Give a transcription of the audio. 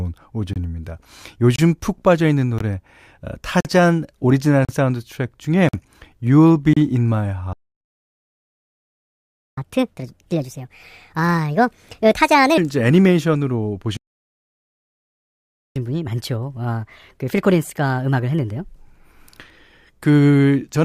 좋은 오준입니다. 요즘 푹 빠져있는 노래, 어, 타잔 오리지널 사운드 트랙 중에 You'll Be In My Heart 들어, 들려주세요. 아, 이거, 그 타잔을 이제 애니메이션으로 보신 분이 많죠. 아, 그 필코린스가 음악을 했는데요. 그